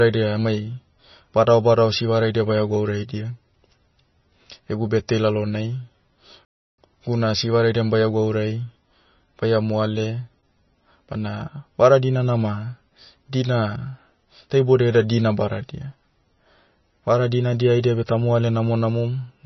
sivaraidia amai, badao badao sivaraidia baia gwauraidia, egu birthday lalonai. Guna sivaraidiam baia gwaurai, baia moale, bana, vara dinana ma, dina, ta iboudai eda dina badadia. Vara dinadia haida beh tamoale namonamom,